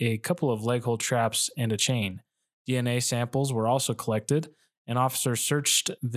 a couple of leg hole traps and a chain. DNA samples were also collected, an officer searched the